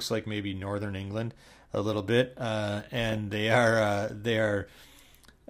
like maybe northern England a little bit, uh, and they are uh, they are